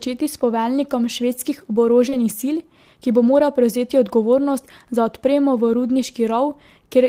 začeti s poveljnikom švedskih oboroženih sil, ki bo moral prevzeti odgovornost za odpremo v rudniški rov,